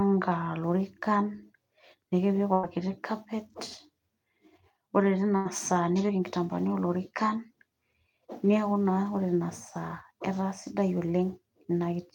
ilorikan, nipik olkiti kapet ore tinasaa nipik inkitambaani oo lorikan. Neeku naa ore ina saa etaa sidai Ina kiti